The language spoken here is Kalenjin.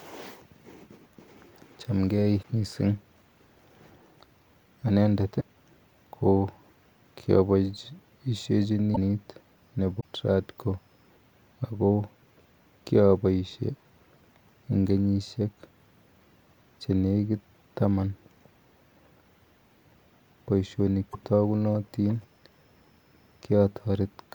Chamgei missing' . Anendet ko kiapaishechini kampunit nepa TRADCO ako kiapaishe eg kenyishek che nekit taman. Poishonikchuk takunatin. Ki ataret